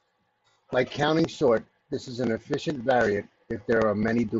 Like counting sort, this is an efficient variant if there are many